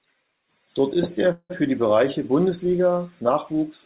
Dort ist er für die Bereiche Bundesliga, Nachwuchs